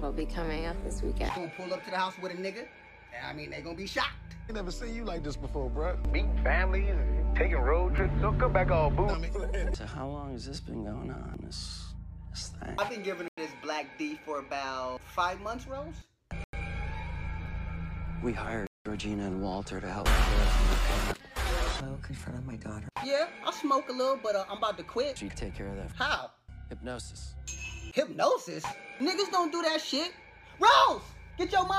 will be coming up this weekend. Gonna pull up to the house with a nigga? I mean, they gonna be shocked. I never seen you like this before, bro. Meeting families, taking road trips, don't come back all booed. so how long has this been going on, this, this thing? I've been giving her this black D for about five months, Rose. We hired Georgina and Walter to help I will confront my daughter. Yeah, I smoke a little, but uh, I'm about to quit. You take care of that. How? Hypnosis. Hypnosis? Niggas don't do that shit. Rose, get your